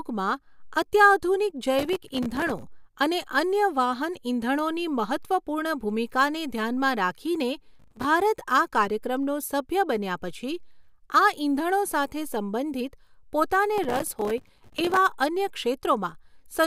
ઉપયોગમાં અત્યાધુનિક જૈવિક ઇંધણો અને અન્ય વાહન ઇંધણોની મહત્ત્વપૂર્ણ ભૂમિકાને ધ્યાનમાં રાખીને ભારત આ કાર્યક્રમનો સભ્ય બન્યાં પછી આ ઇંધણો સાથે સંબંધિત પોતાને રસ હોય એવા અન્ય ક્ષેત્રોમાં